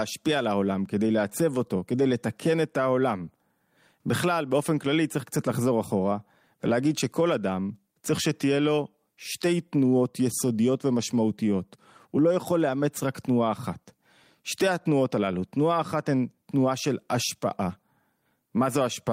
להשפיע על העולם, כדי לעצב אותו, כדי לתקן את העולם. בכלל, באופן כללי צריך קצת לחזור אחורה ולהגיד שכל אדם צריך שתהיה לו שתי תנועות יסודיות ומשמעותיות. הוא לא יכול לאמץ רק תנועה אחת. שתי התנועות הללו, תנועה אחת הן תנועה של השפעה. מה זו השפעה?